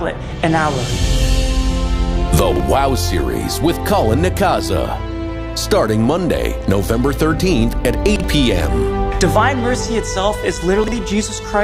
and Hour. The WOW series with Colin Nykaza starting Monday, November 13th at 8 p.m. Divine mercy itself is literally Jesus Christ